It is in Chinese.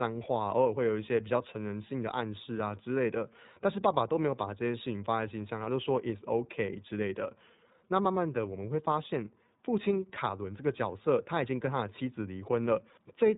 脏话，偶尔会有一些比较成人性的暗示啊之类的，但是爸爸都没有把这件事情放在心上，他都说 is o k 之类的。那慢慢的我们会发现。父亲卡伦这个角色，他已经跟他的妻子离婚了。这一